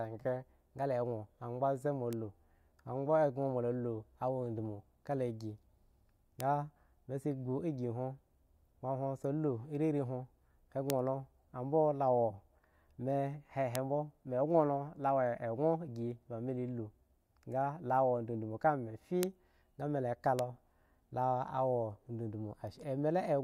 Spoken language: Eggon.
zga abw abze mo la la ga abwo mo la la awo dodomu tala gi ga zo gi hwo mi ghon lo awo eggon ba mi la lu we